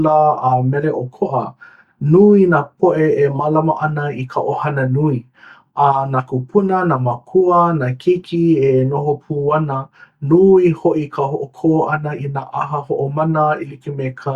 a mele ʻokoʻa nui nā poʻe e mālama ana i ka ʻohana nui. a nā kūpuna nā mākua, nā keiki e noho pū ana nui hoʻi ka hoʻokō ʻana i nā ʻaha hoʻomana e like me ka